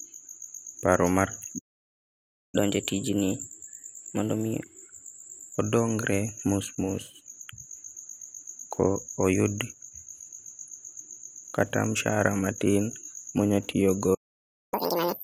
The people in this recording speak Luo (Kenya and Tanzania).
paro mar donjo e tijni mondo mi odongre mos mos koyud kata msara matin monya tiyogo engimane.